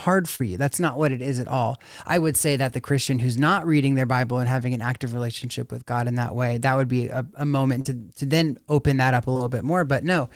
hard for you. That's not what it is at all. I would say that the Christian who's not reading their Bible and having an active relationship with God in that way, that would be a, a moment to, to then open that up a little bit more. But no,